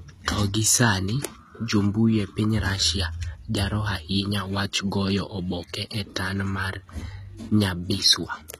To gie sani, jo mbui e piny Russia, jaro ahinya wach goyo oboke e taon mar Nyabisawa.